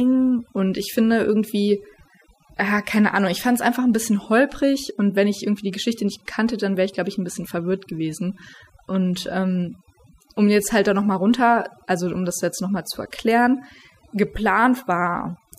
Und ich finde irgendwie, äh, keine Ahnung, ich fand es einfach ein bisschen holprig. Und wenn ich irgendwie die Geschichte nicht kannte, dann wäre ich, glaube ich, ein bisschen verwirrt gewesen. Und ähm, um jetzt halt da noch mal runter, also um das jetzt noch mal zu erklären, geplant war,